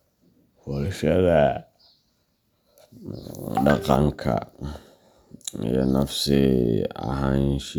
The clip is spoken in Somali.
bulshada, dhanganka iyo nafsi ahaanshaha